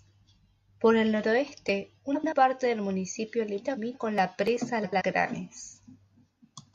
Por el noroeste una parte del municipio limita con la Presa Alacranes.